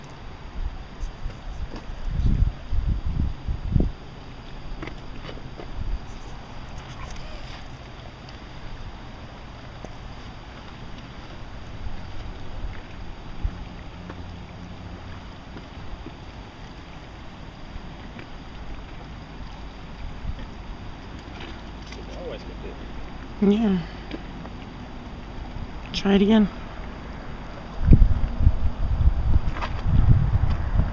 Yeah. Try it again.